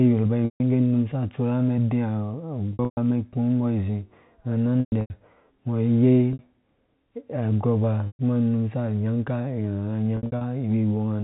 sa atsur uwanga umɛn udi agoba umɛn iku umbɔ izi na nang ner umbɔ ayei agoba kuma unum sa anyanka iwiwonga